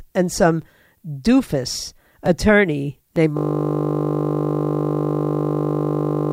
and some doofus attorney named